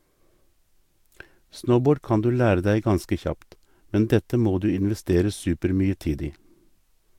Snowboard kan du lære deg ganske kjapt, men dette må du investere supermye tid i.